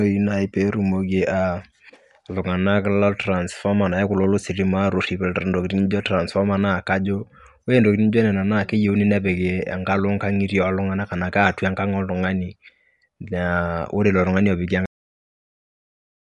nai peetumoki iltunganak le transformer naa kulo le sitima aatoshi ntokitin nidim ajo transformer naa kajo. Ore ntokitin naijo nena naa keyeuni nepiki enkalo nkang'itie oltunganak anaake atua enkang oltungani ijo